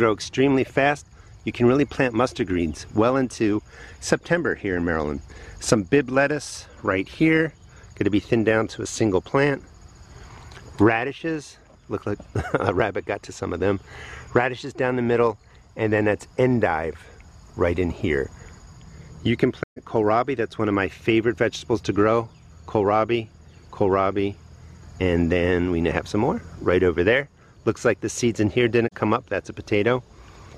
grow extremely fast you can really plant mustard greens well into September here in Maryland. Some Bibb lettuce right here, going to be thinned down to a single plant. Radishes, look like a rabbit got to some of them. Radishes down the middle, and then that's endive right in here. You can plant kohlrabi, that's one of my favorite vegetables to grow. Kohlrabi, kohlrabi, and then we have some more right over there. Looks like the seeds in here didn't come up, that's a potato.